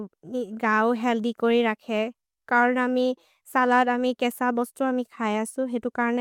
गाउ हेल्दि कोरि रखे। करोन् अमि सलद्, अमि केसर् बोस्तु अमि खय सु, हेतु कर्ने